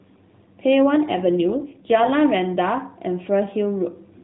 Pei Wah Avenue Jalan Rendang and Fernhill Road